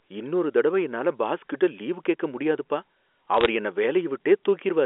இன்னொரு தடவ என்னால பாஸ்கிட்ட லீவு கேக்க முடியாதுப்பா. அவரு என்ன வேலைய விட்டே தூக்கிருவாரு.